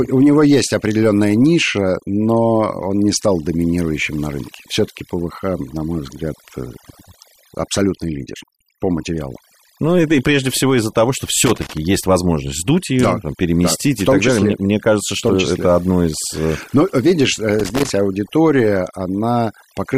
у него есть определенная ниша, но он не стал доминирующим на рынке. Все-таки ПВХ, на мой взгляд, э, абсолютный лидер по материалам. Ну, это и прежде всего из-за того, что все-таки есть возможность сдуть ее, да, там, переместить да, и так числе, далее. Мне, кажется, что это одно из. Э, ну, видишь, э, здесь аудитория, она покрыта